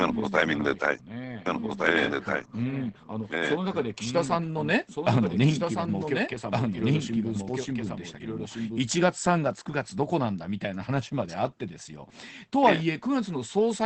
今のこのタイミングで。うん、あのその中で岸田さんのねあの任期がもう今朝もいろいろ新聞スポーツ新聞でしたけども1月3月9月どこなんだみたいな話まであってですよとはいえ9月の総裁